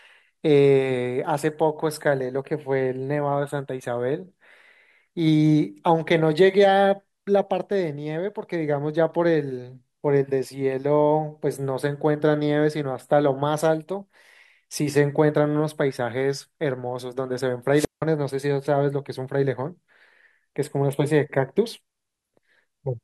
eh, hace poco escalé lo que fue el Nevado de Santa Isabel y aunque no llegué a la parte de nieve, porque digamos ya por el, por el deshielo, pues no se encuentra nieve, sino hasta lo más alto, sí se encuentran unos paisajes hermosos donde se ven frailejones, no sé si sabes lo que es un frailejón, que es como una especie de cactus. Bueno.